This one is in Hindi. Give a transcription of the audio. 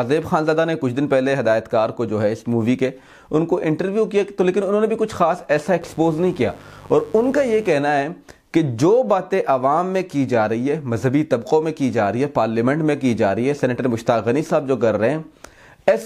शाहजेब खानजादा ने कुछ दिन पहले हदायतकार को जो है इस मूवी के उनको इंटरव्यू किया तो लेकिन उन्होंने भी कुछ ख़ास ऐसा एक्सपोज नहीं किया और उनका ये कहना है कि जो बातें आवाम में की जा रही है मजहबी तबक़ों में की जा रही है पार्लियामेंट में की जा रही है सेनेटर मुश्ताक गनी साहब जो कर रहे हैं ऐसा